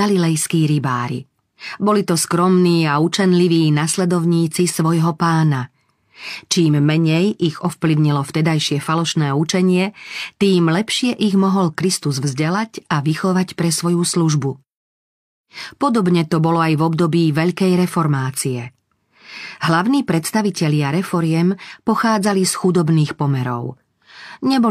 galilejskí rybári. Boli to skromní a učenliví nasledovníci svojho pána. Čím menej ich ovplyvnilo vtedajšie falošné učenie, tým lepšie ich mohol Kristus vzdelať a vychovať pre svoju službu. Podobne to bolo aj v období Veľkej reformácie – Hlavní predstavitelia reforiem pochádzali z chudobných pomerov. Neboli